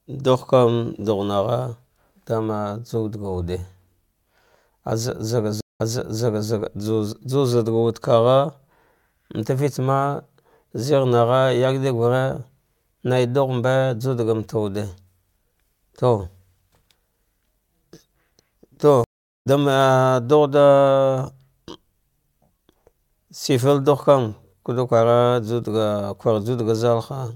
Duhkan dugh nagha dama judaga wude, azazze ju-juzaddaga wude kagha zeghnagha yedhgure, naidugh mbe judaga mata wude to to dam me dugh da shrifa dugh kam, kada kwa ra judaga kur judaga zalha